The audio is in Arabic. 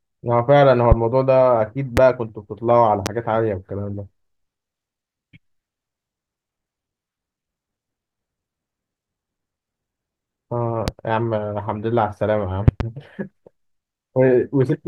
هو فعلا هو الموضوع ده أكيد بقى كنتوا بتطلعوا على حاجات عالية والكلام ده آه يا عم الحمد لله على السلامة يا عم و- وسبت